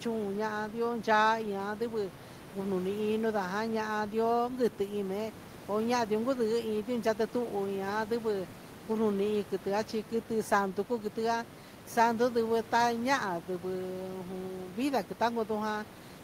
chuun ahan viu chaa andivɨ cununi chi quiti sanatu cuu quitian santu cuu ta santu cuu tahan ahan qui vida cuu nanu jun tan